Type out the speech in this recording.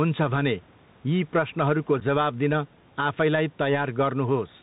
हुन्छ भने यी प्रश्नहरूको जवाब दिन आफैलाई तयार गर्नुहोस्।